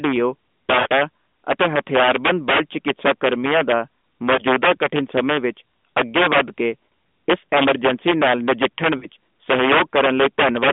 ਟਾਟਾ ਅਤੇ ਹਥਿਆਰਬੰਦ ਬਲ ਚਿਕਿਤਸਾ ਕਰਮੀਆਂ ਦਾ ਮੌਜੂਦਾ ਕਠਿਨ ਸਮੇਂ ਵਿੱਚ ਅੱਗੇ ਵਧ ਕੇ ਇਸ ਐਮਰਜੈਂਸੀ ਨਾਲ ਨਜਿੱਠਣ ਵਿੱਚ ਸਹਿਯੋਗ ਕਰਨ ਲਈ ਧੰਨਵਾਦ